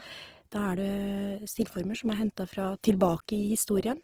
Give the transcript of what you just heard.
Da er det stilformer som er henta fra tilbake i historien.